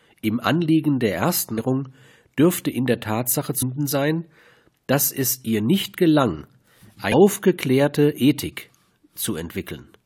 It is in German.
im Anliegen der ersten Aufklärung dürfte in der Tatsache zu finden sein, dass es ihr nicht gelang, eine aufgeklärte Ethik zu entwickeln.